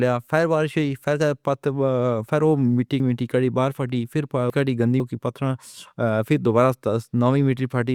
کھیلیا۔ پھر بارش ہوئی، پھر پتہ، پھر وہ مٹی کی گندی مٹی کڑی بار پھٹی۔ پھر وہ پتھر، پھر دوبارہ نوی مٹی پھٹی۔